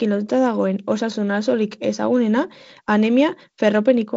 lotuta dagoen osasun arazorik ezagunena anemia ferropenikoa